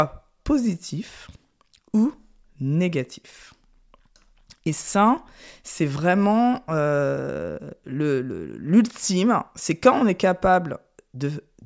positif ou négatif. Et ça, c'est vraiment euh, l'ultime. c'est quand on est capable de